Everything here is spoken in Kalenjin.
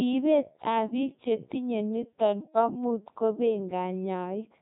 Ripeet ap piik chetinye nitok poo muut kopee kanyaik .